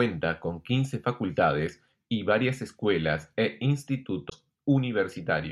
cuenta con quince facultades y varias escuelas e institutos universitarios.